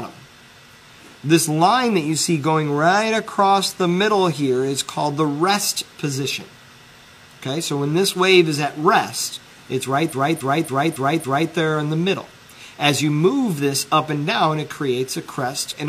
This line that you see going right across the middle here is called the rest position. Okay, so when this wave is at rest, it's right there in the middle. As you move this up and down, it creates a crest and